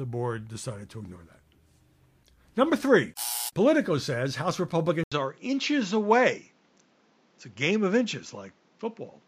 board decided to ignore that. Number three, Politico says House Republicans are inches away. It's a game of inches, like football,